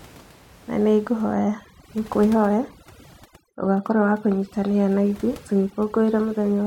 na nĩ ngũhoya gũkwĩhoya, ũgakorũo wa kũnyitanĩra na ithuĩ tũgĩkũngũĩra mũthenya